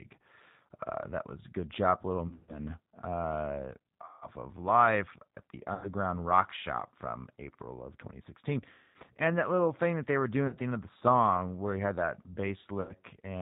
Uh, that was Good Job, Little Man, uh, off of Live at the Underground Rock Shop from April of 2016. And that little thing that they were doing at the end of the song where you had that bass lick